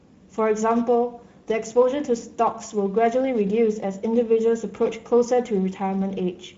for example the exposure to stocks will gradually reduce as individuals approach closer to retirement age